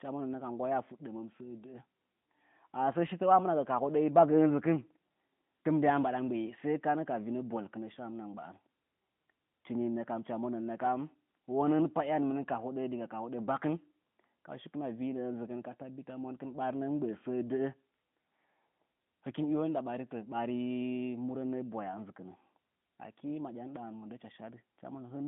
kam hɨcha monə nggwaya a fuɗɗəməm sə dəə. Asəə shitə wəmɨna gə ga hoɗə bagɨ inzɨkɨn tɨmɨn wə mgbəi, sai ganə ka vinə boikɨnə shəmɨna mgbən. Akɨ nə kam hɨcha monə, wonɨn payamɨn ka shikɨna vɨnə ɨnzɨkin ka taɓitakɨn ɓarinə mɨ mgbəə səə dəə? Hikin ndɨɗa ɓaritə, bari hɨkin bwaya ɨnzɨking. Akɨ maɗya ndɨɗa mɨndə hɨcha shadɨ hɨcha monə, hɨnnɨn